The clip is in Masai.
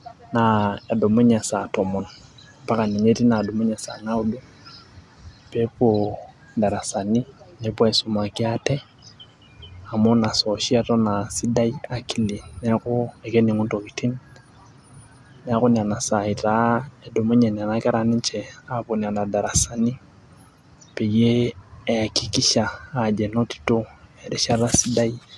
naa edumunye saa tomon, mpaka ninye etii naadumunye sa naudo, pee epuo in'darasani nepuo aisumaki aate, amuu iina saa ooshi eton aah sidai akili niaku kening'u intokitin. Niaku nena saai taa edumunye nena kera ninche aapuo nena darasani, peyie eaakikishaaajo kenoto erishata sidai,